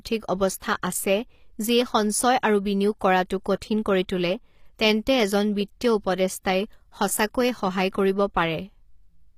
আৰ্থিক অৱস্থা আছে যিয়ে সঞ্চয় আৰু বিনিয়োগ কৰাটো কঠিন কৰি তোলে, তেন্তে এজন বিত্তীয় উপদেষ্টাই সঁচাকৈয়ে সহায় কৰিব পাৰে।